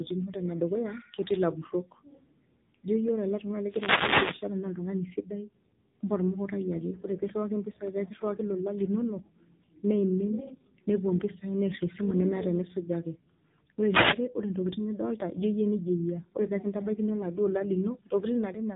dukuya naa jio yie ore oltung'ani ligira asie biashara naa oltungani sidai, kumbe ormukukai ake ore pee iriwaki pisai pee kiyaki lolan linono neimin nepuo pisai near esimu neneeta enisujaki. Ore eniare ore tokitin nidolita nijio kenejia eyia, ore pee kitabaikini naduo olola lino tokitin ake